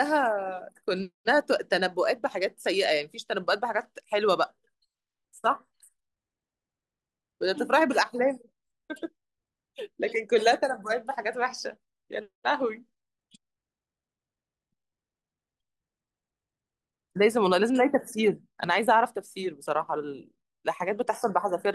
كلها كلها ت- تنبؤات بحاجات سيئة يعني مفيش تنبؤات بحاجات حلوة بقى صح؟ بدها تفرحي بالأحلام لكن كلها تنبؤات بحاجات وحشة يا لهوي لازم والله لازم نلاقي تفسير أنا عايزة أعرف تفسير بصراحة ل- لحاجات بتحصل بحذافيرها